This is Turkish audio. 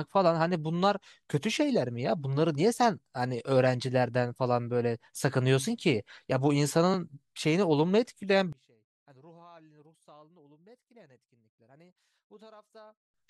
falan hani bunlar kötü şeyler mi ya? Bunları niye sen hani öğrencilerden falan böyle sakınıyorsun ki? Ya bu insanın şeyini olumlu etkileyen bir şey. Hani ruh halini, ruh sağlığını olumlu etkileyen etkinlikler. Hani bu tarafta